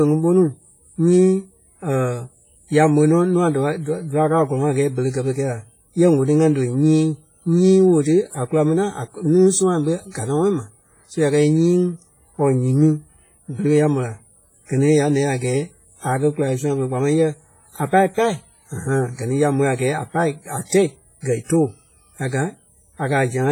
woo ŋí ɓó núu nyii ya môi nɔ nûa dífa dífa- dífa- kaa a gɔlɔŋɔɔ a gɛɛ berei gɛ́ pere kɛɛ la. Yɛ woo ti ŋa dóli nyii, nyii woo ti a kula mi naa a ku- nuu sũa ɓé gana ŋɔɔ ma. So a kɛ̀ nyii or nyiŋi berei ɓe ya mó la. Gɛ ni ya lɛ́ a gɛɛ a kɛ kula i sũâ pere kpaa máŋ yɛ a pai pâi Gɛ ni ya môi a gɛɛ a pâi a tɛ́i gɛ́ í too ya gaa. A kaa a zã́a